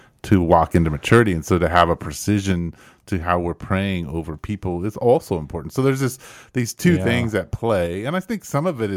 to walk into maturity and so to have a precision to how we're praying over people is also important so there's this these two yeah. things at play and i think some of it is